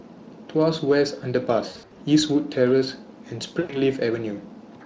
Tuas West Underpass Eastwood Terrace and Springleaf Avenue